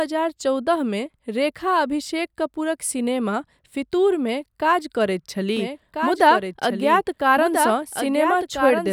हजार चौदहमे, रेखा अभिषेक कपूरक सिनेमा 'फितूर' मे काज करैत छलीह, मुदा अज्ञात कारणसँ सिनेमा छोड़ि